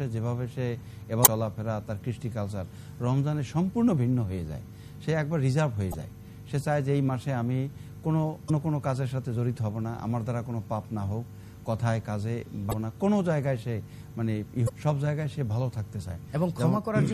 যেভাবে সে চলাফেরা তার কৃষ্টি কালচার রমজানে সম্পূর্ণ ভিন্ন হয়ে যায় সে একবার রিজার্ভ হয়ে যায় সে চায় যে এই মাসে আমি কোনো অন্য কোনো কাজের সাথে জড়িত হব না আমার দ্বারা কোনো পাপ না হোক কথায় কাজে না কোনো জায়গায় সে মানে ই সব জায়গায় সে ভালো থাকতে চায় এবং ক্ষমা করার